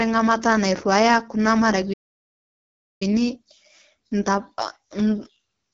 ng'amata nairuaya kuna maragweni